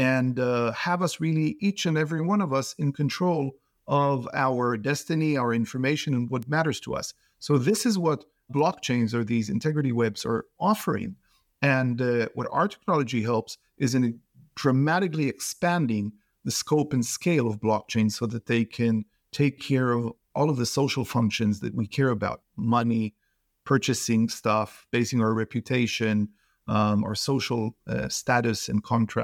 and uh, have us really, each and every one of us, in control of our destiny, our information, and what matters to us. So, this is what blockchains or these integrity webs are offering. And uh, what our technology helps is in dramatically expanding the scope and scale of blockchain so that they can take care of all of the social functions that we care about money, purchasing stuff, basing our reputation, um, our social uh, status and contract,